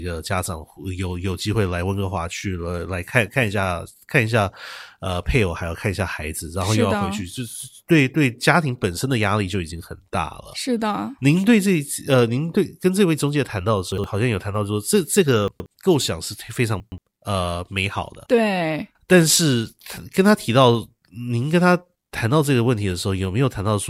个家长有有机会来温哥华去了，来看看一下，看一下，呃，配偶还要看一下孩子，然后又要回去，就是对对家庭本身的压力就已经很大了。是的，您对这呃，您对跟这位中介谈到的时候，好像有谈到说这这个构想是非常呃美好的，对，但是跟他提到。您跟他谈到这个问题的时候，有没有谈到说